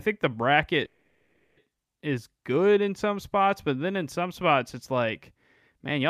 think the bracket is good in some spots, but then in some spots it's like, man, y'all